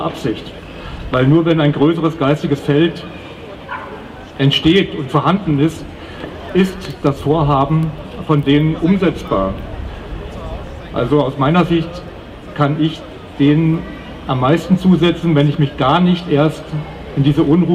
Absicht. Weil nur wenn ein größeres geistiges Feld entsteht und vorhanden ist, ist das Vorhaben von denen umsetzbar. Also aus meiner Sicht kann ich denen am meisten zusetzen, wenn ich mich gar nicht erst in diese Unruhe